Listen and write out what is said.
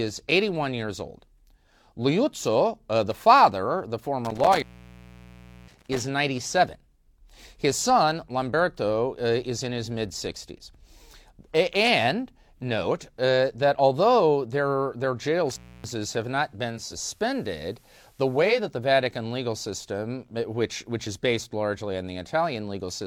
is 81 years old. Liuzzo, uh, the father, the former 97. His son, Lamberto, uh, is in his mid 60s. and note uh, that although their, their jail sentences have not been suspended, the way that the Vatican legal system, which, which is based largely on the Italian legal